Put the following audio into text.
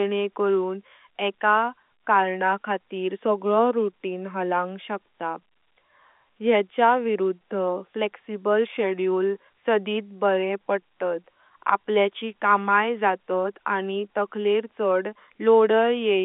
जेणे करुन एका कारण खातीर सगळो रूटीन हलांग शक्त। येच्या विरुध फ्लेक्सिबल शेड्यूल सडित बरे पडतात, आपल्याची कमाई जातात आनी टखलेर छड लोआडाइ